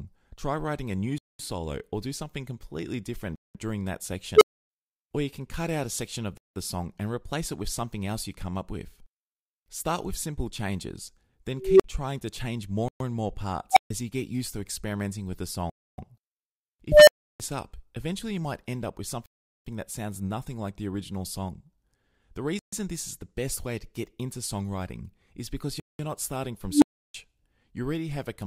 try writing a new solo or do something completely different during that section. Or you can cut out a section of the song and replace it with something else you come up with. Start with simple changes, then trying to change more and more parts as you get used to experimenting with the song. If this up, eventually you might end up with something that sounds nothing like the original song. The reason this is the best way to get into songwriting is because you're not starting from You already have a